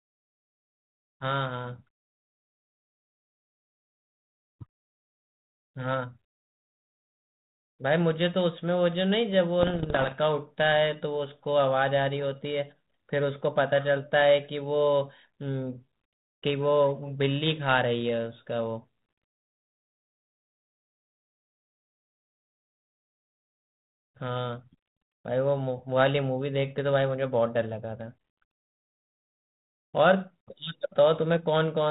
हाँ हाँ हाँ भाई मुझे तो उसमें वो जो नहीं जब वो लड़का उठता है तो वो उसको आवाज आ रही होती है फिर उसको पता चलता है कि वो हम्म, कि वो बिल्ली खा रही है उसका वो हाँ भाई वो मु- वाली मूवी देख के तो भाई मुझे बहुत डर लगा था और और बताओ तुम्हें कौन कौन